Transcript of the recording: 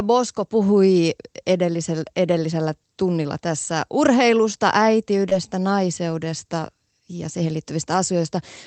Bosko puhui edellisellä, edellisellä tunnilla tässä urheilusta, äitiydestä, naiseudesta ja siihen liittyvistä asioista.